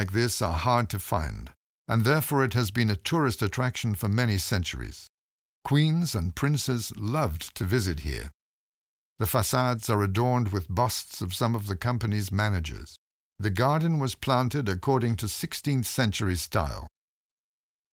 this are hard to find, and therefore it has been a tourist attraction for many centuries. Queens and princes loved to visit here. The facades are adorned with busts of some of the company's managers. The garden was planted according to 16th century style.